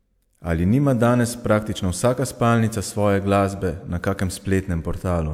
Ali nima danes praktično vsaka spalnica svoje glasbe na kakem spletnem portalu?